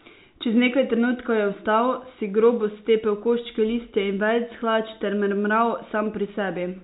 Čez nekaj trenutkov je vstal, si grobo stepel koščke listja in vejic s hlač ter mrmral sam pri sebi.